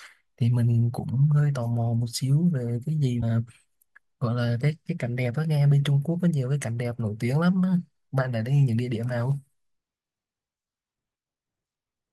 thì mình cũng hơi tò mò một xíu về cái gì mà gọi là cái cái cảnh đẹp á nghe bên Trung Quốc có nhiều cái cảnh đẹp nổi tiếng lắm á bạn đã đi những địa điểm nào